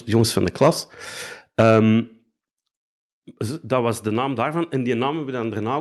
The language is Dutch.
jongens, van de klas. Ehm, dat was de naam daarvan. En die naam hebben we dan daarna